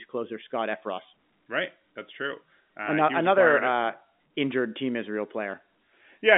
closer Scott Effross. Right, that's true. Uh, An- another uh, injured Team Israel player. Yeah,